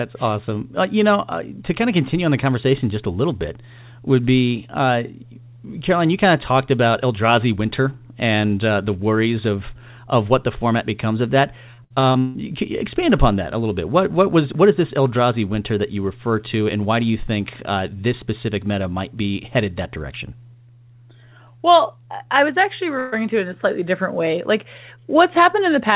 That's awesome. Uh, you know, uh, to kind of continue on the conversation just a little bit would be, uh, Caroline, you kind of talked about Eldrazi Winter and uh, the worries of of what the format becomes of that. Um, expand upon that a little bit. What what was what is this Eldrazi Winter that you refer to, and why do you think uh, this specific meta might be headed that direction? Well, I was actually referring to it in a slightly different way. Like what's happened in the past